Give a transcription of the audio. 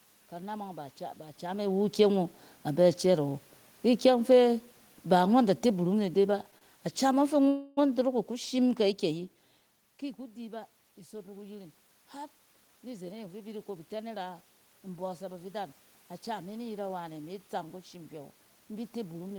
ka-kanamang ba came iwu kyɛng wu a bɛ cɛɛt awo. ikyɛng fɛ ba ngↄn da teburum mi de ba. A cam ↄng fi ngↄn dorok ku shim kɛ kɛyi, ki ku chi ba, isot ni kuyiring harnizen-iyeng fi bi di kop, itɛn ni ra mbↄs na bafidan, acam min yet a wane mi tsang ku shim hywɛ awo in bi te burum ni